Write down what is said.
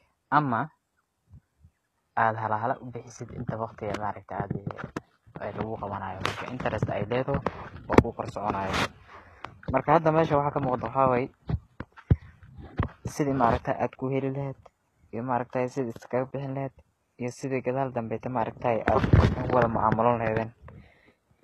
ama ad hala hal ubixisid inta waqta ah markata aa lagu qawanayo interest aya ladadhay wa ligu la soconayo, marka hada mash ka muqdoh wax waya, sida markta ad ku hali lahad iyo marakti ah iska bixini lahad iyo side gadal ay markta ah ogu malcmalalahadan